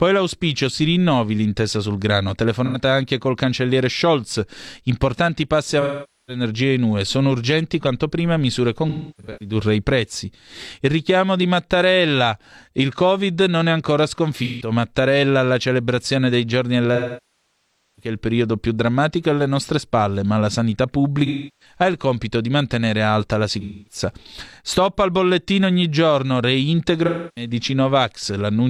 poi l'auspicio si rinnovi l'intesa sul grano, telefonata anche col cancelliere Scholz, importanti passi sull'energia in UE, sono urgenti quanto prima misure concrete per ridurre i prezzi. Il richiamo di Mattarella, il Covid non è ancora sconfitto, Mattarella alla celebrazione dei giorni della il periodo più drammatico drammatica alle nostre spalle, ma la sanità pubblica ha il compito di mantenere alta la sicurezza. Stop al bollettino ogni giorno, reintegro medici Novax, l'annuncia